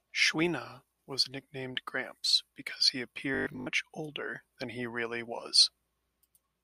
Chouinard was nicknamed "Gramps" because he appeared much older than he really was.